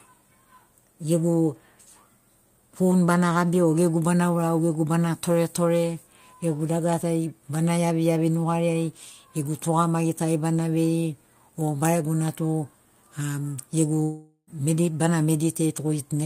gegu fon bana gabi o gegu ban aura au gegu ura bana toretore gegu dagara tari bana iaviiavi nugariai gegu tugamagi tari bana vei o baregona tu am gegu medi bana mediteit goi